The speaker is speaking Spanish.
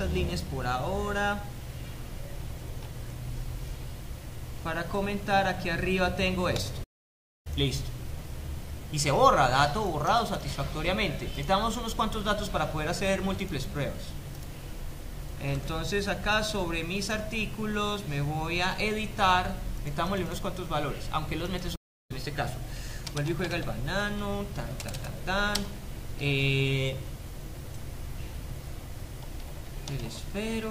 líneas por ahora. para comentar, aquí arriba tengo esto. Listo. Y se borra, dato borrado satisfactoriamente. Metamos unos cuantos datos para poder hacer múltiples pruebas. Entonces acá sobre mis artículos me voy a editar, metámosle unos cuantos valores, aunque los mete en este caso. Vuelve y juega el banano, tan, tan, tan, tan. Eh, el esfero.